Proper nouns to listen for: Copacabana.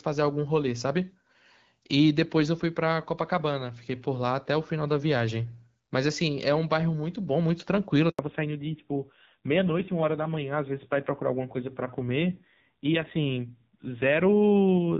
fazer algum rolê, sabe? E depois eu fui pra Copacabana, fiquei por lá até o final da viagem. Mas assim, é um bairro muito bom, muito tranquilo. Eu tava saindo de tipo meia-noite, uma hora da manhã, às vezes pra ir procurar alguma coisa pra comer. E assim, zero